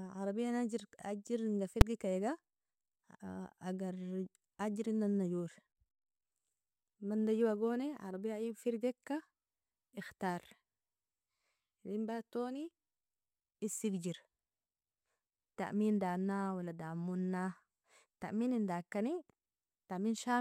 arabian ajirnga firgika agar ajirinana jor mando jo goni arabia ein firgika ikhtar, inenbatoni isigjir taamin dana wala damona taaminin dakani taamin